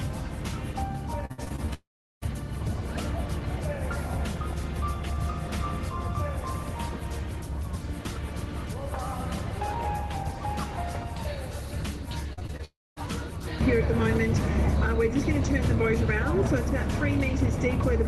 here at the moment. Uh, we're just going to turn the boat around, so it's about three metres deep where the